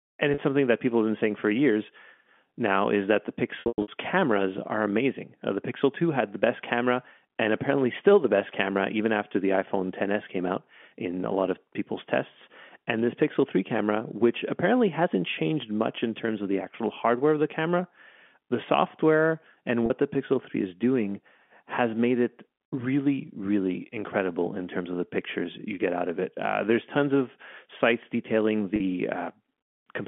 and it's something that people have been saying for years now is that the Pixel's cameras are amazing. Uh, the Pixel 2 had the best camera and apparently still the best camera even after the iPhone 10s came out in a lot of people's tests. And this Pixel 3 camera, which apparently hasn't changed much in terms of the actual hardware of the camera, the software and what the Pixel 3 is doing has made it really, really incredible in terms of the pictures you get out of it. Uh, there's tons of sites detailing the uh,